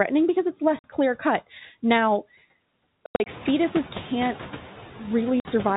threatening because it's less clear cut. Now, like fetuses can't really survive